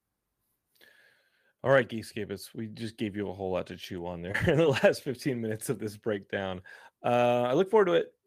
All right, Geekscapists, we just gave you a whole lot to chew on there in the last 15 minutes of this breakdown. Uh, I look forward to it,